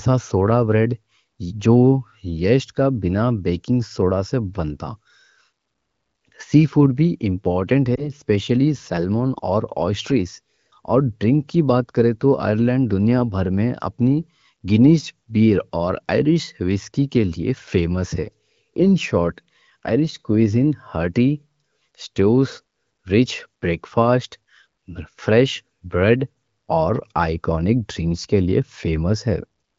جیسا سوڈا بریڈ جو ییسٹ کے بغیر بیکنگ سوڈا سے بنتا۔ سی فوڈ بھی امپورٹنٹ ہے، اسپیشلی سالمون اور اوئسٹرز۔ اور ڈرنک کی بات کریں تو آئرلینڈ دنیا بھر میں اپنی گینیس بیئر اور آئریش وسکی کے لیے فیمس ہے۔ ان شورٹ آئریش کوزین ہارٹی، سٹیوز، ریچ بریکفاسٹ اور فریش بریڈ کے لیے فیمس ہے۔